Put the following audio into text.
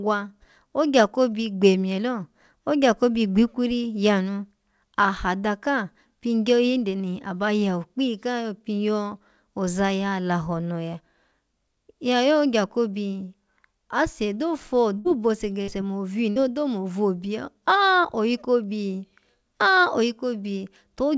gwa ogya ko obi gbemye lo ogya ko obi gbi ikwiri yanu aha daka pin yo yanda ni aba yawu kpiyika yo kpuyo oza ya lahono la lalo ogya ko obi, ase do fo-odo bose gese me vini, odo mo vo obi, aya ah oyi ko obi? Ah! Oyi ko obi? To